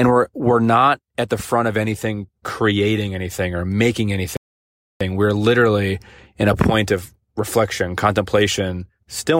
and we're we're not at the front of anything creating anything or making anything we're literally in a point of reflection contemplation